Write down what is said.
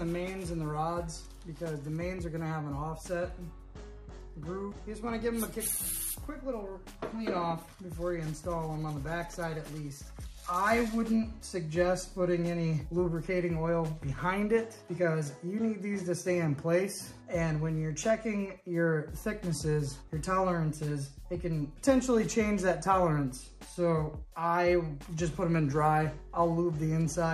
the mains and the rods because the mains are gonna have an offset groove. You just wanna give them a quick, quick little clean off before you install them on the backside at least. I wouldn't suggest putting any lubricating oil behind it because you need these to stay in place. And when you're checking your thicknesses, your tolerances, it can potentially change that tolerance. So I just put them in dry. I'll lube the inside,